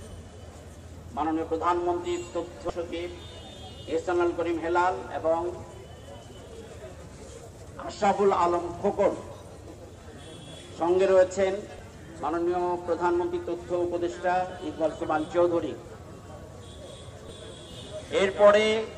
মাননীয় প্রধানমন্ত্রীর তথ্য সচিব এসানুল করিম হেলাল এবং আশরাফুল আলম খোকর সঙ্গে রয়েছেন মাননীয় প্রধানমন্ত্রী তথ্য উপদেষ্টা ইকবাল সুমান চৌধুরী এরপরে